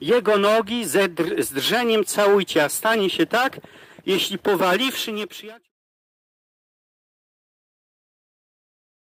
Jego nogi ze drżeniem całujcie, a stanie się tak, jeśli powaliwszy nieprzyjaciół pokoju, przypiszecie zwycięstwo nie waszemu